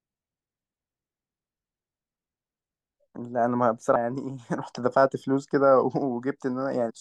لا أنا ما بصراحة يعني رحت دفعت فلوس كده وجبت إن أنا يعني جبت